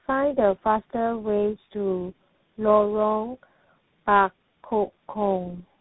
find the fastest way to Lorong Bekukong